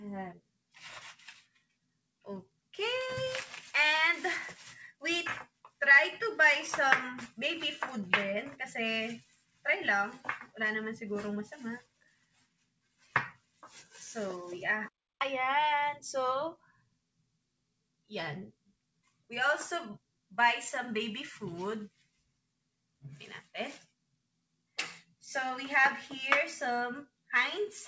Okay. And we try to buy some baby food din kasi try lang. Wala naman siguro masama. So, yeah. Ayan. So, yan. We also buy some baby food. So, we have here some Heinz.